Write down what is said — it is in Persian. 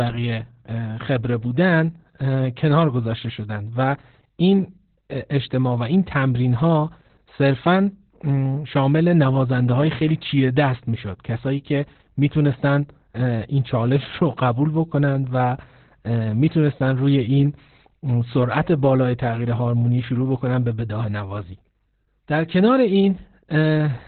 بقیه خبره بودن کنار گذاشته شدند و این اجتماع و این تمرین ها صرفا شامل نوازنده های خیلی چیره دست میشد کسایی که تونستن این چالش رو قبول بکنند و تونستن روی این سرعت بالای تغییر هارمونی شروع بکنن به بداه نوازی در کنار این